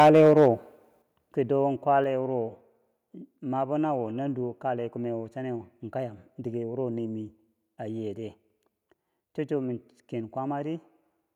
kale wuro ki do kalewuro, mabon nawo nanduwo nubo naduwoche kalo keme kayam dikero nemi a yiyetiye cho chwo ma ken kwaamati